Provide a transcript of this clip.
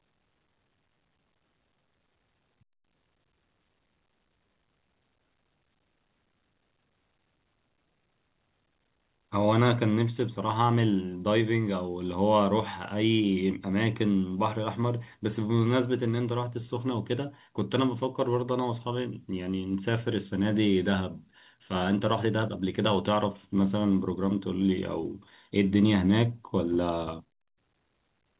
هو انا كان نفسي بصراحه اعمل دايفنج او اللي هو اروح اي اماكن البحر الاحمر بس بمناسبه ان انت رحت السخنه وكده كنت انا بفكر برضه انا واصحابي يعني نسافر السنه دي دهب فانت رحت دهب قبل كده او تعرف مثلا بروجرام تقول لي او ايه الدنيا هناك ولا